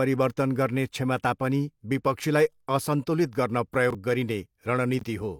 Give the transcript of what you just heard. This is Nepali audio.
परिवर्तन गर्ने क्षमता पनि विपक्षीलाई असन्तुलित गर्न प्रयोग गरिने रणनीति हो।